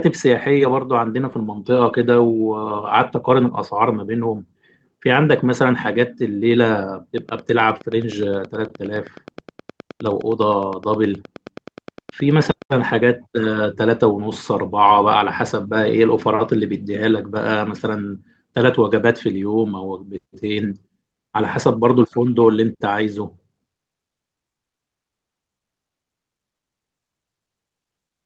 سياحيه برضو عندنا في المنطقه كده وقعدت اقارن الاسعار ما بينهم في عندك مثلا حاجات الليله بتبقى بتلعب في رينج 3000 لو اوضه دبل في مثلا حاجات آه، تلاتة ونص أربعة بقى على حسب بقى إيه الأوفرات اللي بيديها لك بقى مثلا ثلاث وجبات في اليوم أو وجبتين على حسب برضو الفندق اللي انت عايزه